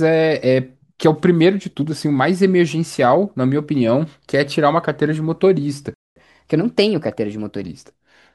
é, é- que é o primeiro de tudo, assim, o mais emergencial, na minha opinião, que é tirar uma carteira de motorista, que eu não tenho carteira de motorista,